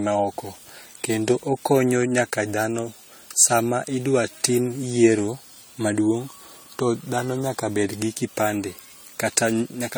maoko kendo okonyo nyaka dhano sama idwa tim yiero maduong, to dhano nyaka bedgi [ca]kipande kata nyaka